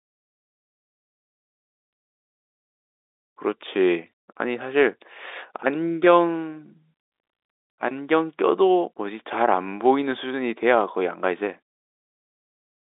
그렇지. 아니, 사실 안경 안경 껴도 뭐지 잘 안 보이는 수준이 돼야 거의 안 가 이제.